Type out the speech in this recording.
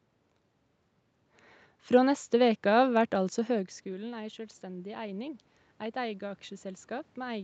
Frå neste veke av vert altså høgskulen ei sjølvstendig eining, eit eige aksjeselskap med